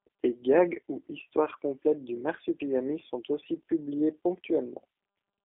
Des gags ou histoires complètes du Marsupilami sont aussi publiés ponctuellement.